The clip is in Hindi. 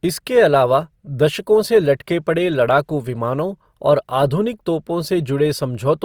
इसके अलावा, दशकों से लटके पड़े लड़ाकू विमानों और आधुनिक तोपों से जुड़े समझौतों